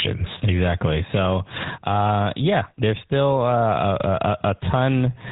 options. Exactly. So, uh, yeah, there's still uh, a, a, a, ton